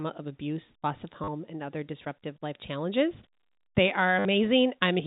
of abuse, loss of home, and other disruptive life challenges. They are amazing. I'm a